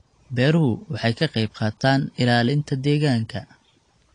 Beeruhu waxay ka qayb qaataan ilaalinta deegaanka.